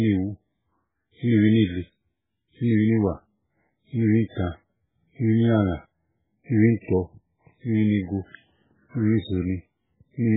ɔ̀wú ɔ̀wúìli, ɔ̀wúìwà, ɔ̀wúìtã, ɔ̀wúàlã, ɔ̀wúùtɔ, ɔ̀wúugo, ɔ̀wúùzòòni,